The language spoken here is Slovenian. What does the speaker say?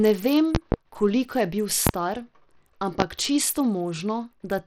Ne vem, koliko je bil star, ampak čisto možno, da